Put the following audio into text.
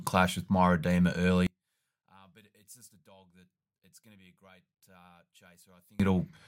clash with My Redeemer early. Uh, but it's just a dog that it's going to be a great uh, chaser. I think it'll